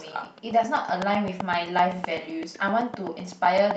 it does not align with my life values I want to inspire